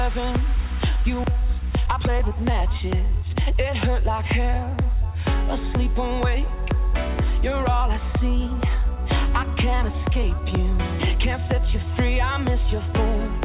heaven, you I played with matches, it hurt like hell. Asleep and wake, you're all I see. I can't escape you, can't set you free. I miss your full